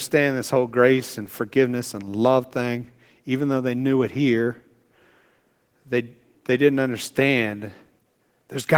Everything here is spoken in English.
understand this whole grace and forgiveness and love thing, even though they knew it here. They, they didn't understand. There's got